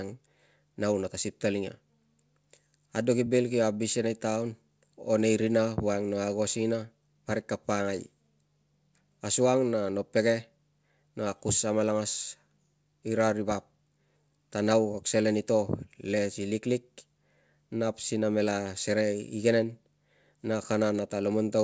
nau nata sip taliung ia. Aduk i bil kio abis ia nei taon o nei rina voiang no ago singina parik ka pakangai asuang na no pege, no akus amalangas ira ri vap ta nau kag selen i to le si liklik nap si namela serei igenen na kana nata lomontaun